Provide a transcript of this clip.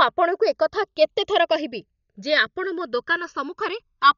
ଆପଣଙ୍କୁ ଏକଥା କେତେ ଥର କହିବି, ଯେ ଆପଣ ମୋ ଦୋକାନ ସମ୍ମୁଖରେ